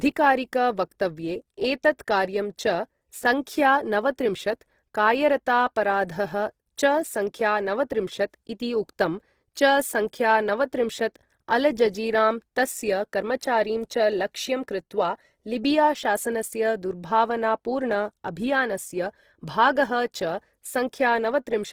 आधिकारिकवक्तव्ये एतत् कार्यं च संख्यानवत्रिंशत्, कायरतापराधःचसंख्यानवत्रिंशत्, इति उक्तं, चसंख्यानवत्रिंशत्, अलजजीरां तस्य कर्मचारीं च लक्ष्यं कृत्वा लीबिया शासनस्य दुर्भावनापूर्ण अभियानस्य भागःचसंख्यानवत्रिंशत्,